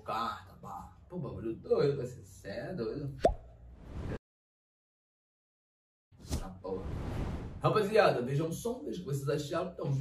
carta, pá. Pô, bagulho doido, vai ser. Cê é doido. Na tá porra. Rapaziada, vejam som, vejam o que vocês acharam. Então, um